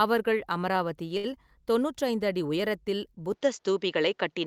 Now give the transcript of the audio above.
அவர்கள் அமராவதியில் தொண்ணூற்றைந்து அடி உயரத்தில் புத்த ஸ்தூபிகளைக் கட்டினார்கள்.